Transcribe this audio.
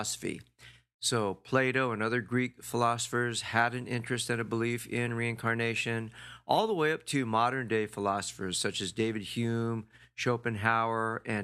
philosophy. So, Plato and other Greek philosophers had an interest and a belief in reincarnation, all the way up to modern day philosophers such as David Hume, Schopenhauer, and